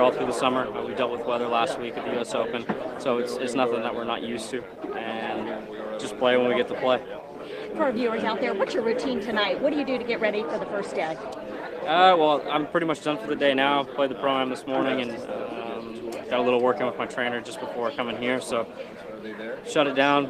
all through the summer. Uh, we dealt with weather last week at the U.S. Open, so it's, it's nothing that we're not used to, and just play when we get to play. For our viewers out there, what's your routine tonight? What do you do to get ready for the first day? Uh, well, I'm pretty much done for the day now. Played the pro-am this morning and um, got a little work in with my trainer just before coming here, so shut it down,